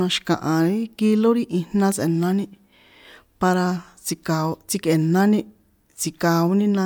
na xi̱kaha ri kilo ri ijna tsꞌe̱nani, paraaa, tsi̱kao tsikꞌe̱nani, tsi̱ka̱oni na,